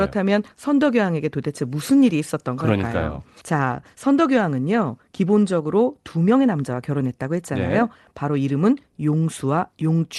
그렇다면 선덕여왕에게 도대체 무슨 일이 있었던 걸까요? 그러니까요. 자, 선덕여왕은요, 기본적으로 두 명의 남자와 결혼했다고 했잖아요. 네. 바로 이름은 용수와 용춘